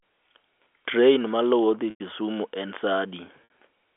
Trein maluwo dhi Kisumu en saa adi?